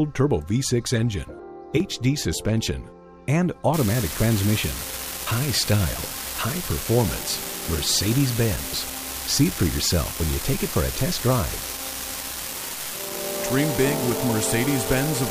turbo V6 engine, HD suspension, and automatic transmission. High style, high performance, Mercedes-Benz. See it for yourself when you take it for a test drive. Dream big with Mercedes Benz of